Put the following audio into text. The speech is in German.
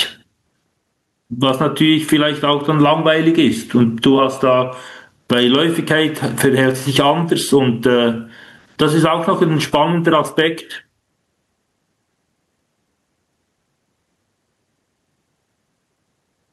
Was natürlich vielleicht auch dann langweilig ist. Und du hast da bei Läufigkeit verhält sich anders und äh, das ist auch noch ein spannender Aspekt.